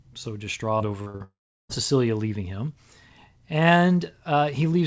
so distraught over Cecilia leaving him. And uh, he leaves